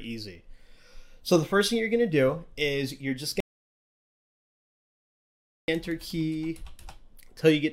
easy. So the first thing you're going to do is you're just going enter key until you get